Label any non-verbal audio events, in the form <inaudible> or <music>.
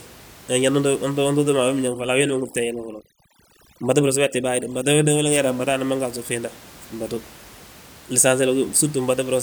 jandi untoo mo a gii biñaŋ. <unintelligible> Mbatu biros, wee ti baayi de, mbatu <unintelligible> nge raa, mbatu nan mange a suuf fiinda, mbatu, <unintelligible> situ, mbatu biros